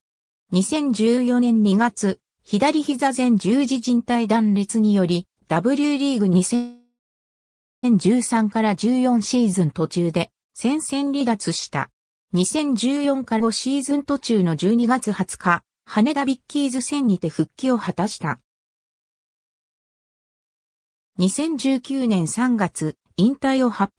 2014年2月、左膝前十字靭帯断裂により、W リーグ2013から14シーズン途中で戦線離脱した。2014か15シーズン途中の12月20日、羽田ビッキーズ戦にて復帰を果たした。2019年3月、引退を発